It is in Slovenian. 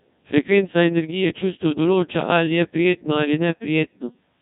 Frekvenca energije čustev določa ali je prijetno ali neprijetno.